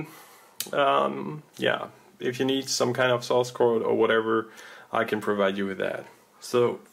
um, yeah, if you need some kind of source code or whatever, I can provide you with that. So